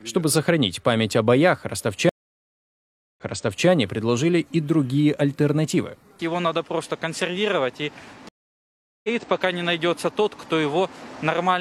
Чтобы сохранить память о боях, ростовчане предложили и другие альтернативы его надо просто консервировать и стоит, пока не найдется тот, кто его нормально